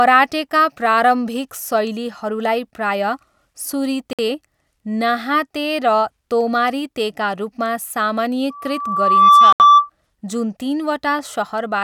karateka प्रारम्भिक शैलीहरूलाई प्रायः सुरी ते, नाहा ते र तोमारी तेका रूपमा सामान्यीकृत गरिन्छ, जुन तिनवटा सहरबाट